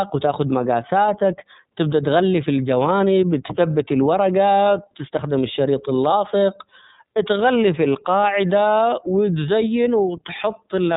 وتاخد مقاساتك تبدأ تغلف الجوانب تثبت الورقة تستخدم الشريط اللاصق اتغلف القاعدة ،وتزين ،وتحط